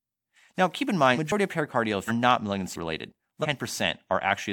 Now, keep in mind, majority of pericardial not malignancy related. 10% are actually